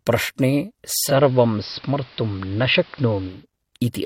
रसप्रश्ने सर्वं स्मर्तुं न शक्नोमि इति